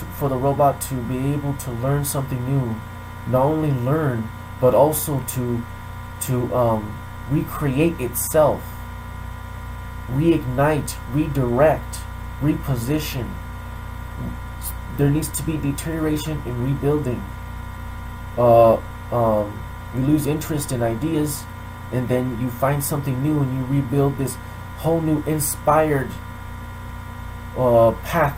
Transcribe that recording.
for the robot to be able to learn something new, not only learn but also to to um, recreate itself, reignite, redirect, reposition, there needs to be deterioration and rebuilding. Uh, um, you lose interest in ideas, and then you find something new and you rebuild this whole new inspired uh, path